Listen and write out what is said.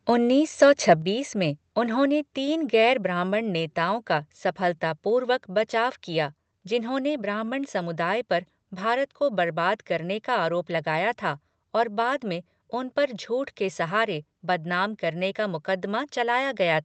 उन्नीस सौ छब्बीस में, उन्होंने तीन गैर ब्राह्मण नेताओं का सफलतापूर्वक बचाव किया, जिन्होंने ब्राह्मण समुदाय पर भारत को बर्बाद करने का आरोप लगाया था और बाद में उन पर झूठ के सहारे बदनाम करने का मुकदमा चलाया गया